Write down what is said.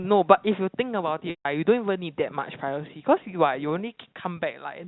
no but if you think about it right you don't even need that much privacy cause you what you only c~ come back like at